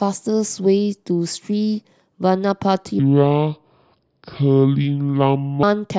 fastest way to Sri Vadapathira Kaliamman